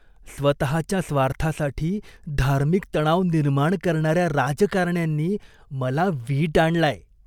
स्वतःच्या स्वार्थासाठी धार्मिक तणाव निर्माण करणाऱ्या राजकारण्यांनी मला वीट आणलाय.